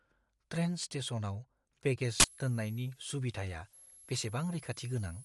Train स्टेशनआव baggage दोननायनि सुबिधाया बेसेबां रैखाथि गोनां?